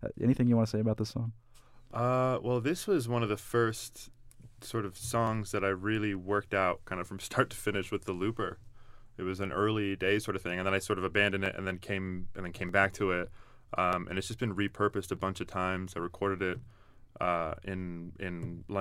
Uh, anything you want to say about this song? Uh, well, this was one of the first sort of songs that I really worked out, kind of from start to finish, with the looper. It was an early day sort of thing, and then I sort of abandoned it, and then came and then came back to it, um, and it's just been repurposed a bunch of times. I recorded it. Uh, in in